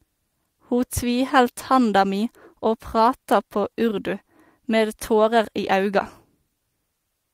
Ho tviheldt handa mi og prata på urdu, med tårer i auga.